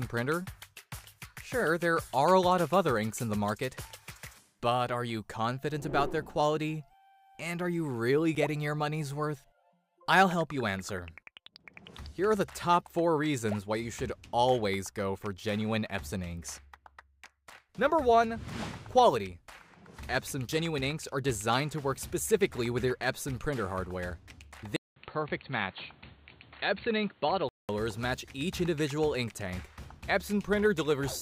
printer? Sure, there are a lot of other inks in the market, but are you confident about their quality? And are you really getting your money's worth? I'll help you answer. Here are the top 4 reasons why you should always go for genuine Epson inks. Number 1. Quality Epson Genuine Inks are designed to work specifically with your Epson printer hardware. They're a perfect match. Epson ink bottle colors match each individual ink tank. Epson printer delivers